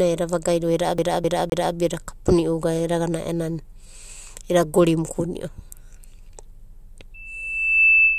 eda vagaido eda abi'o eda kaponi'o uga eda gana a'aenanai eda gori mukuni'o.